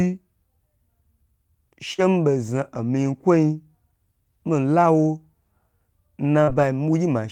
shemi za omi yinkwoyi mila nnabawo nnabayi mi bugyi ma